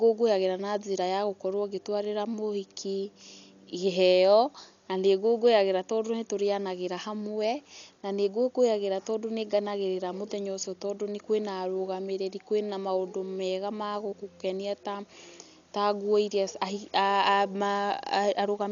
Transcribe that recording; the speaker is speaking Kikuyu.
ngũngũyagĩra na njĩra ya gũkorwo ngĩtwarĩra mũhiki iheo, na nĩ ngũngũyagĩra tondũ nĩ tũrĩanagĩra hamwe, na nĩ ngũngũyagĩra tondũ nĩ ngenagĩrĩra mũthenya ũcio tondũ kwĩna arũgamĩrĩri, kwĩna maũndũ mega ma gũgũkenia ta, ta ngũo iria arũgamĩrĩri